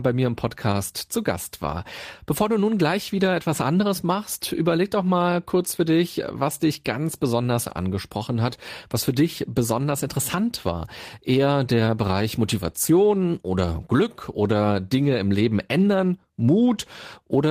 bei mir im Podcast zu Gast war. Bevor du nun gleich wieder etwas anderes machst, überleg doch mal kurz für dich, was dich ganz besonders angesprochen hat, was für dich besonders interessant war. Eher der Bereich Motivation oder Glück oder Dinge im Leben ändern Mut oder